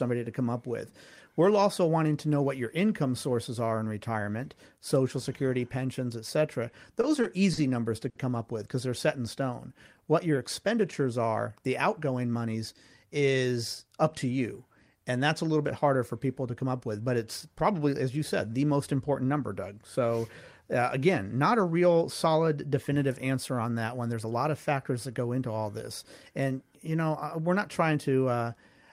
somebody to come up with. We're also wanting to know what your income sources are in retirement, social security, pensions, etc. Those are easy numbers to come up with because they're set in stone. What your expenditures are, the outgoing monies is up to you and that's a little bit harder for people to come up with but it's probably as you said the most important number doug so uh, again not a real solid definitive answer on that one there's a lot of factors that go into all this and you know uh, we're not trying to uh,